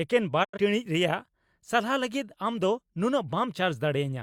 ᱮᱠᱮᱱ ᱒ ᱴᱤᱲᱤᱡ ᱨᱮᱭᱟᱜ ᱥᱟᱞᱦᱟ ᱞᱟᱹᱜᱤᱫ ᱟᱢ ᱫᱚ ᱱᱩᱱᱟᱹᱜ ᱵᱟᱢ ᱪᱟᱨᱡ ᱫᱟᱲᱮᱭᱟᱹᱧᱟ